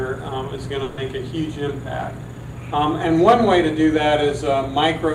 um, is going to make a huge impact. Um, and one way to do that is uh,